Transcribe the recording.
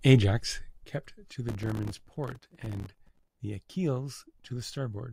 "Ajax" kept to the German's port and the "Achilles" to the starboard.